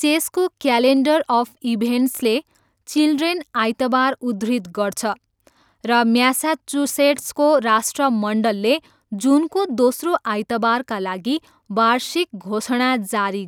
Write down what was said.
चेसको calendar of इभेन्ट्सले children आइतबार उद्धृत गर्छ र म्यासाचुसेट्सको राष्ट्रमण्डलले जुनको दोस्रो आइतबारका लागि वार्षिक घोषणा जारी